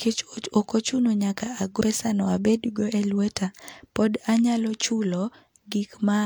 nikech ok ochuno nyaka agol pesano abedgo elueta, pod anyalo chulo gik ma